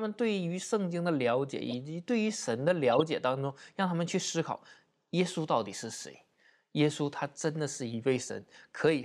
们对于圣经的了解以及对于神的了解当中，让他们去思考，耶稣到底是谁？耶稣他真的是一位神，可以